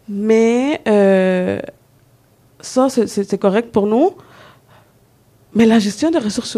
Mais ça, c'est correct pour nous. Mais la gestion des ressources